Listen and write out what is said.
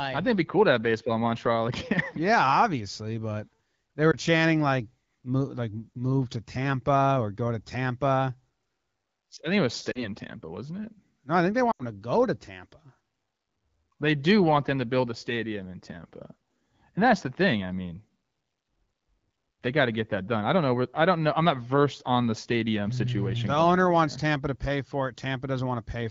I think it'd be cool to have baseball in Montreal again. yeah, obviously, but they were chanting like move like move to Tampa or go to Tampa. I think it was stay in Tampa, wasn't it? No, I think they want to go to Tampa. They do want them to build a stadium in Tampa. And that's the thing, I mean, they got to get that done. I don't know where I don't know. I'm not versed on the stadium mm. situation. The owner wants Tampa to pay for it. Tampa doesn't want to pay